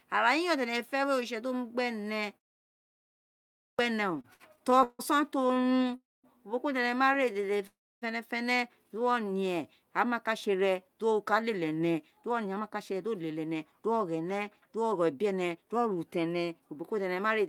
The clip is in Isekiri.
ara yi yon ti ene fe we oritse di o mu gbe ene, di gbene, o ti oson ti orun uboki ubo ti ene ma re dede fenefene, di uwo ne emakase re gba lele ene, di uwo ne emakase re di o lele ene, di uwo gho ene, di uwo gho ebi ene, di uwo gho utan ene ubo ki ubo ti ene ma re